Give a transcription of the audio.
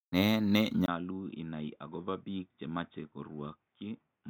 Nee ne nyalu inai akoba biik chemache korwakyi